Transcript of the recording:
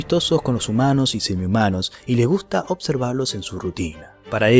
amistosos con los humanos y semihumanos y les gusta observarlos en su rutina. Para